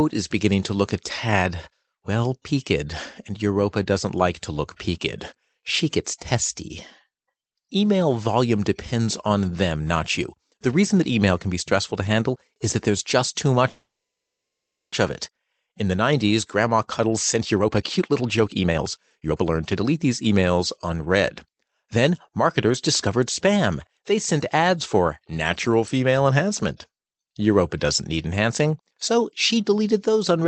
is beginning to look a tad well, peaked, and Europa doesn't like to look peaked. She gets testy. Email volume depends on them, not you. The reason that email can be stressful to handle is that there's just too much of it. In the 90s, Grandma Cuddles sent Europa cute little joke emails. Europa learned to delete these emails unread. Then marketers discovered spam. They sent ads for natural female enhancement. Europa doesn't need enhancing, so she deleted those unread